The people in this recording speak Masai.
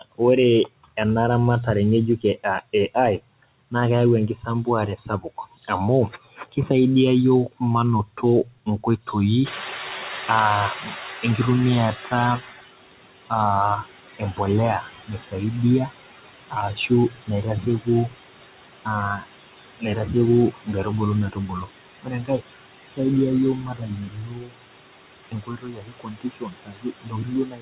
Ore enaramatare ngejuk e AI naa keyau enkisampuare sapuk amukisaidia yiok manoto nkoitoi aa enkitumiata aa empolea naisaidia ashu naitasieku aa naitasieku nkaitubulu metubulu. Ore enkae yiok matayiolo enkoitoi ashu conditions ashu ntokitin duo nai